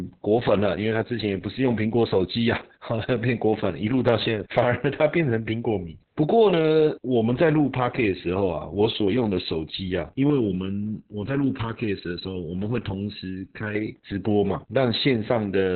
果粉了，因为她之前也不是用苹果手机啊，她 变果粉一路到现在，反而她变成苹果迷。不过呢，我们在录 p o c k e t 的时候啊，我所用的手机啊，因为我们我在录 p o c k e t 的时候，我们会同时开直播嘛，让线上